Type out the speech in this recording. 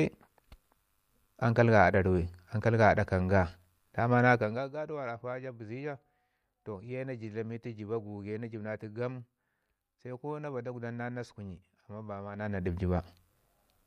ankai ga aɗa kaam ga. Daman na kaam ga kə gaɗo mi afək ga bəzi ja toh iye na dlam ditu jəba guge na jəb ma tu yam sai dai na ba dakwdan nan sukuni, ba nan na dəbji ba.